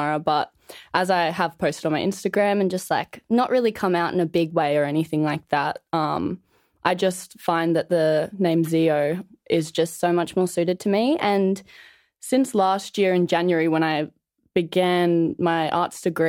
but as I have posted on my Instagram and just like not really come out in a big way or anything like that. Um, I just find that the name Zio is just so much more suited to me. And since last year in January, when I began my arts